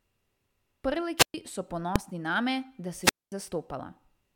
Prleki so ponosni name, da zastopala.